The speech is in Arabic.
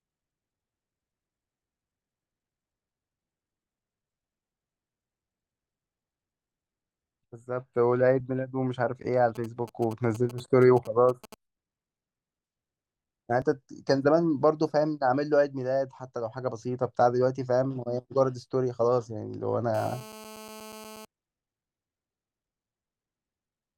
بالظبط والعيد ميلاد ومش عارف ايه على الفيسبوك وتنزل له ستوري وخلاص يعني انت كان زمان برضو فاهم نعمل له عيد ميلاد حتى لو حاجه بسيطه بتاع دلوقتي فاهم وهي مجرد ستوري خلاص يعني اللي هو انا